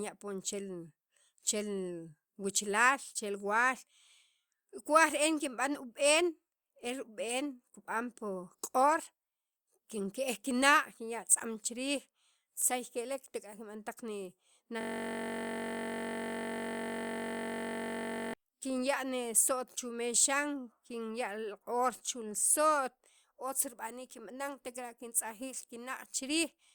kinya' poon chel chel wachalal chel waal kuwaj re'en kinb'an ub'een er ub'en kib'an pi q'or kikke'ej kinaq' kinya' atzam chi riij tzey ke'elek tek'ara' kinb'an kinya' niso't chu' mexankinya' li q'or chu' li so't otz rib'aniik kinb'anan tek'ara' kintzajij li kinaq' chi riij.